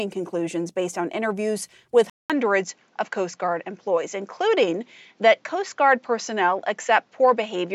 conclusions based on interviews with hundreds of Coast Guard employees, including that Coast Guard personnel accept poor behavior